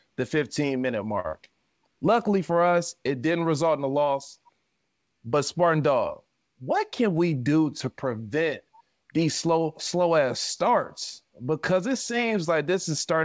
the 15 minute mark. Luckily for us, it didn't result in a loss. But Spartan Dog, what can we do to prevent these slow, slow ass starts because it seems like this is starting